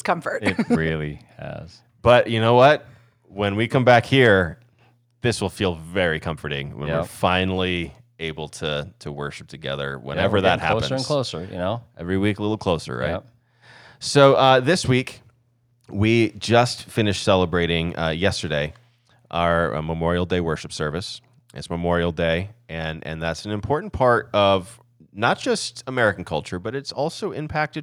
comfort. it really has. But you know what? When we come back here, this will feel very comforting when yep. we're finally able to to worship together whenever yeah, that happens. Closer and closer, you know. Every week a little closer, right? Yep. So uh, this week we just finished celebrating uh, yesterday our uh, Memorial Day worship service. It's Memorial Day, and and that's an important part of not just American culture, but it's also impacted